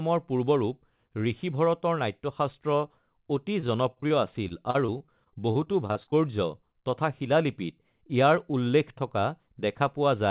পূৰ্বৰূপ, ঋষি ভৰতৰ নাট্যশাস্ত্ৰ অতি জনপ্ৰিয় আছিল আৰু বহুতো ভাস্কৰ্য্য তথা শিলালিপিত ইয়াৰ উল্লেখ থকা দেখা পোৱা